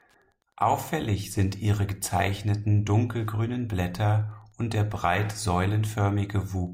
Auffällig sind ihre gezeichneten, dunkelgrünen Blätter und der breit säulenförmige